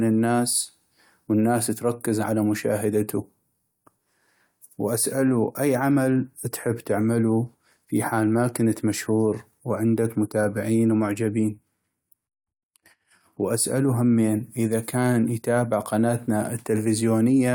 الناس والناس تركز على مشاهدتو ، واسألو اي عمل تحب تعملو في حال ما كنت مشهور وعندك متابعين ومعجبين ، واسألو همين اذا كان يتابع قناتنا التلفزيونية